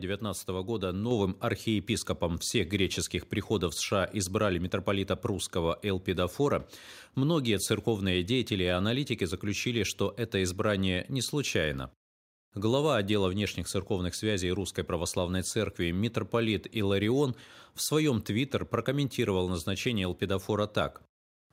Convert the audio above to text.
2019 года новым архиепископом всех греческих приходов США избрали митрополита прусского Элпидофора, многие церковные деятели и аналитики заключили, что это избрание не случайно. Глава отдела внешних церковных связей Русской Православной Церкви митрополит Иларион в своем твиттер прокомментировал назначение Элпидофора так.